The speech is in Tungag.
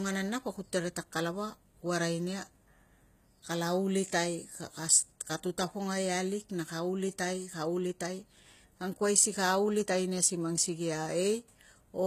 ananap ku tere ta kalava, ku arai nia kala aulitai ka tutapongai alik na ka aulitai, ka aulitai angkuai si ka aulitai nia, si mang sikei a ei, o